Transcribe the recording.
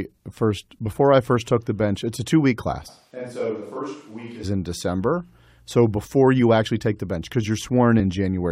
first before I first took the bench, it's a two week class, and so the first week is in December. So before you actually take the bench, because you're sworn in January